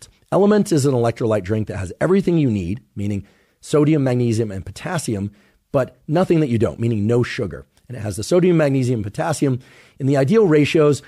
LMNT is an electrolyte drink that has everything you need, meaning sodium, magnesium, and potassium, but nothing that you don't, meaning no sugar. And it has the sodium, magnesium, potassium in the ideal ratios